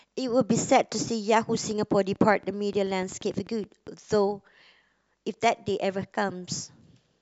it will be sad to see Yahoo Singapore depart the media landscape for good though if that day ever comes